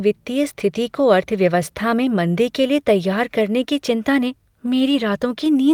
वित्तीय स्थिति को अर्थव्यवस्था में मंदी के लिए तैयार करने की चिंता ने मेरी रातों की नींद